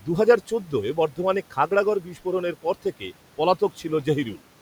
দুহাজার চোদ্দোয় বর্ধমানে খাগড়াগড় বিস্ফোরণের পর থেকে পলাতক ছিল জহিরুল৷